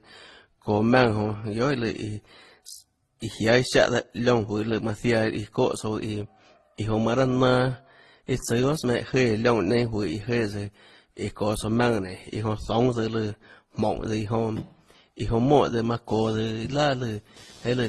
çoå maùnã jonã guiohà iã iã jiáâ iâ siáhã liónã juøå lùã manã ziaã çóhã tsouã iã iã jonã manã raâ nanâ iâ tsùâ guiohà sùà meinhâ jéã líonã neinâ juøå iã jéã tsøã iã çoå tsouã maùnã nénå iã jonã zoúnâ tsøã lùã moúnhå tsøã iã jonã iã jonã monè tsøã manã çoå tsøã iâ laà lùã jeinhâ lùã